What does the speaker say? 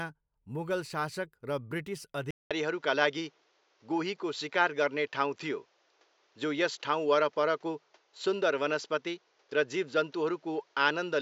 मुगल शासक र ब्रिटिस अधिकारीहरूका लागि गोहीको सिकार गर्ने ठाउँ थियो जो यस ठाउँवरपरको सुन्दर वनस्पति र जीवजन्तुहरूको आनन्द